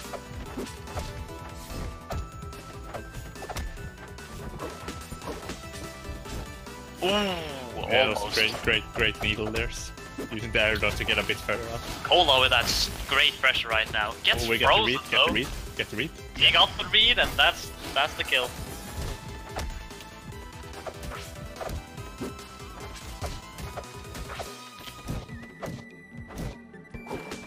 Ooh, yeah, that great, great, great needle there's. Using the air dodge to get a bit further up. CoLaw with that great pressure right now. Gets oh, we frozen, got the read, Get the read, get the read. He got the read, and that's that's the kill.